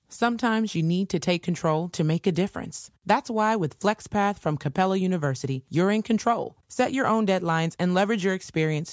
Sometimes you need to take control to make a difference. That's why with FlexPath from Capella University, you're in control. Set your own deadlines and leverage your experience